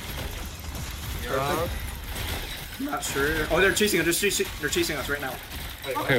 You're Not sure. Oh, they're chasing us. They're chasing, they're chasing us right now. Wait, okay,